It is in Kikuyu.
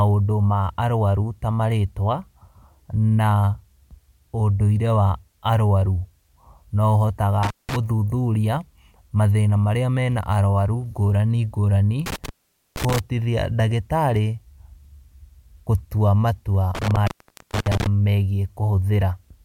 maũndũ ma arwaru ta marĩtwa na ũndũire wa arwaru. No ũhotaga gũthuthuria mathĩna marĩa mena arwaru ngũrani ngũrani, kũhotithia ndagĩtarĩ gũtua matua megie kũhũthĩra.